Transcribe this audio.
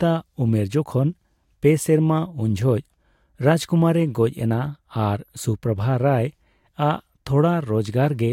ᱟᱜ ᱩᱢᱮᱨ ᱡᱚᱠᱷᱚᱱ ᱯᱮ ᱥᱮᱨᱢᱟ ᱩᱱᱡᱚᱦᱚᱜ ᱥᱩᱠᱩᱢᱟᱨᱮ ᱜᱚᱡ ᱮᱱᱟ ᱟᱨ ᱥᱩᱯᱨᱚᱵᱷᱟ ᱨᱟᱭᱟᱜ ᱛᱷᱚᱲᱟ ᱨᱳᱡᱜᱟᱨ ᱜᱮ